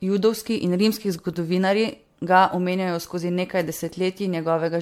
Judovski in rimski zgodovinarji ga omenjajo skozi nekaj desetletij njegovega